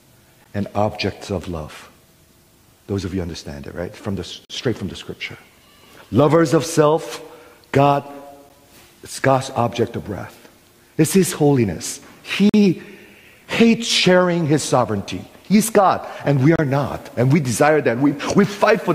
and objects of love. Those of you understand it, right? From the, straight from the scripture. Lovers of self, God, it's God's object of wrath. It's His holiness. He hates sharing His sovereignty. He's God, and we are not. And we desire that. We, we fight for